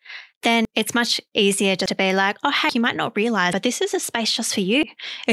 then it's much easier just to be like, oh, hey, you might not realize but this is a space just for you.